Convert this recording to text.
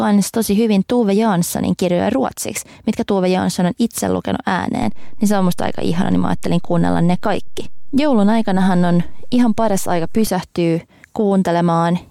myös tosi hyvin Tuve Janssonin kirjoja ruotsiksi, mitkä Tuve Jansson on itse lukenut ääneen. Niin se on musta aika ihana, niin mä ajattelin kuunnella ne kaikki. Joulun aikanahan on ihan paras aika pysähtyä kuuntelemaan